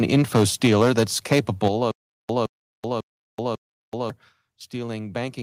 info stealer that's capable of stealing banking